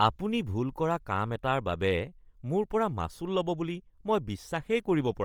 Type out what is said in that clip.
আপুনি ভুল কৰা কাম এটাৰ বাবে মোৰ পৰা মাচুল ল’ব বুলি মই বিশ্বাসেই কৰিব